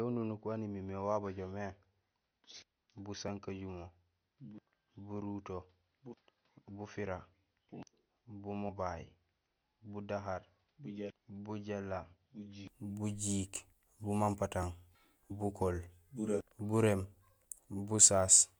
ununuk wan imimé wa bajo mé busankajumo buruto bufira bumobay budahar bujééla bujiik bumampatang bukool buréém busaas